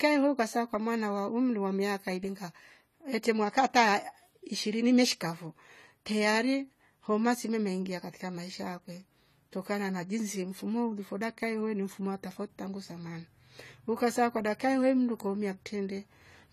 vo kwasau kwa mwana wa umri wa miaka ininga wete mwaka ta aaii ishirni mmeshika vo teari homa sime mmeingia katika maisha kwe tokana na jinsi mfunuo ulivo daka iwoni ni mfumo wa tafouti tangu zamani. hukosako dakka iwendu koomia ktili